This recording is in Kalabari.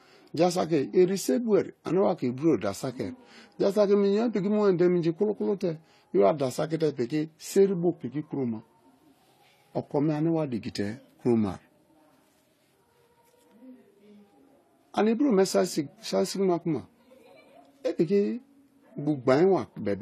Ja saki erese boe ane wa ke ibro da sakie, ja sakị minji me piki mu wenii minji kulu-kulu te̱ ye̱ wa dasaki te̱ piki seri bo̱ piki kroma okome me ane wa diki te kromai. ani ibro me saki sigi ma kuma i piki bu gbain bari